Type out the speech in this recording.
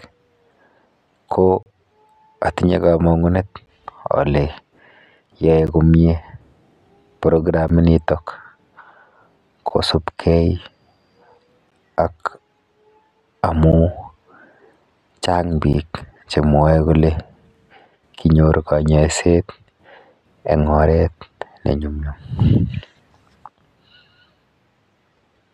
ko atinye kamang'unet ale yoe komie programinitok kosubkei ak amu chang biik chemwoe kole kinyor kanyoiset eng oret nenyumnyum.